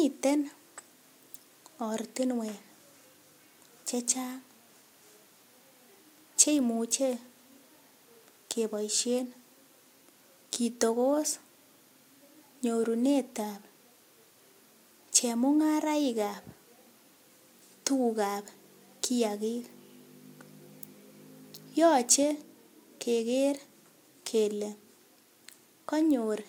Miten ortinuek che chang cheimuche keboisien kitogos nyorunetab chemungaraikab tugukab kiagik. Yoche keger kele kanyor